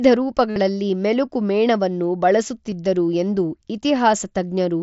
ರೂಪಗಳಲ್ಲಿ ಮೆಲುಕು ಮೇಣವನ್ನು ಬಳಸುತ್ತಿದ್ದರು ಎಂದು ಇತಿಹಾಸ ತಜ್ಞರು